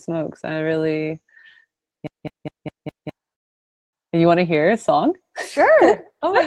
smokes i really you want to hear a song sure oh my